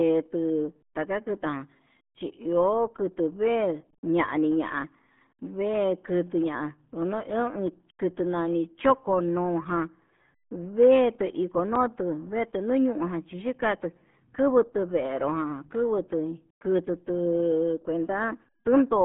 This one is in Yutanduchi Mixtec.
tuu takakutan ndi iho kutuu ve'e, ñani ña'a vee kutu ña'a no iho kutu nani choto ño'o, ján vete kutu ñotu vetu ñunu ján chichika tuu kubutu vernu ján kungutu kututu kuenta, tuntu